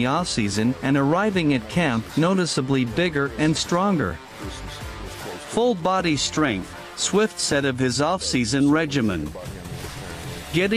off-season and arriving at camp noticeably bigger and stronger. Full body strength, Swift said of his off-season regimen. Getting